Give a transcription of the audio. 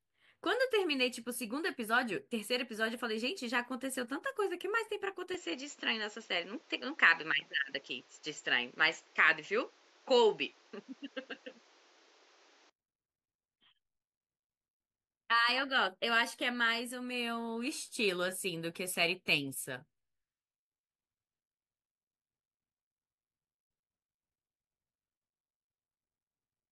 quando eu terminei, tipo, o segundo episódio, terceiro episódio, eu falei, gente, já aconteceu tanta coisa, o que mais tem pra acontecer de estranho nessa série? Não tem, não cabe mais nada aqui de estranho, mas cabe, viu? Coube. Ah, eu gosto. Eu acho que é mais o meu estilo, assim, do que série tensa.